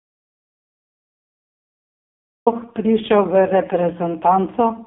sploh prišel v reprezentanco?